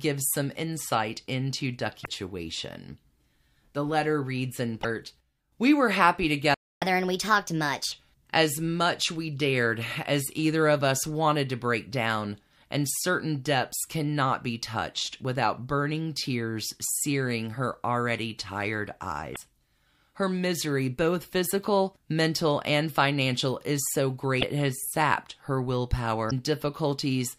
gives some insight into Ducky's situation. The letter reads in part We were happy together and we talked much, as much we dared as either of us wanted to break down and certain depths cannot be touched without burning tears searing her already tired eyes. Her misery, both physical, mental, and financial, is so great it has sapped her willpower. and difficulties